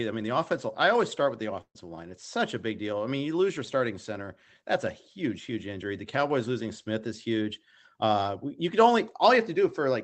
I mean, the offensive. I always start with the offensive line. It's such a big deal. I mean, you lose your starting center. That's a huge, huge injury. The Cowboys losing Smith is huge. Uh, you could only all you have to do for like